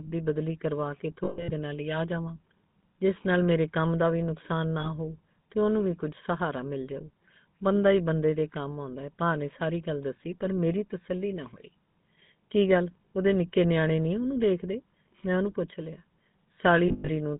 ਦੀ ਬਦਲੀ ਕਰਵਾ ਕੇ ਥੋੜੇ ਦਿਨਾਂ ਲਈ ਆ ਜਾਵਾਂ ਜਿਸ ਨਾਲ ਮੇਰੇ ਕੰਮ ਦਾ ਵੀ ਨੁਕਸਾਨ ਨਾ ਹੋ ਤੇ ਉਹਨੂੰ ਵੀ ਕੁਝ ਸਹਾਰਾ ਮਿਲ ਜਾਵੇ ਬੰਦਾ ਹੀ ਬੰਦੇ ਦੇ ਕੰਮ ਆਉਂਦਾ ਹੈ ਭਾ ਨੇ ਸਾਰੀ ਗੱਲ ਦੱਸੀ ਪਰ ਮੇਰੀ ਤਸੱਲੀ ਨਾ ਹੋਈ ਕੀ ਗੱਲ ਉਹਦੇ ਨਿੱਕੇ ਨਿਆਣੇ ਨਹੀਂ ਉਹਨੂੰ ਦੇਖਦੇ ਮੈਂ ਉਹਨੂੰ ਪੁੱਛ ਲਿਆ ਸਾਲੀ ਮਰੀ ਨੂੰ